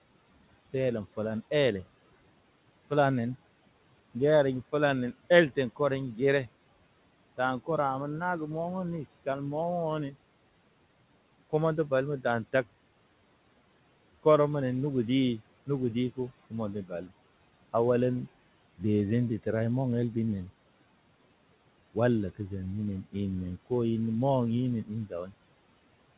Tɛlen fulan ɛlɛ fulanen, ŋgeriŋ fulanin. El tiŋ kɔriŋ jirɛ, ta̰ kura mo̰ nagem mo̰ o̰ nit, kan mo̰ o̰ nin. Kumade bali me da̰ tag, kɔr menen nugi di, nugi di ko kumande balem. Aw walen, dezin de tray mo̰ el binen. Wal ke zen inen inḛg koyn mo̰ ḭ ne ḭ daway,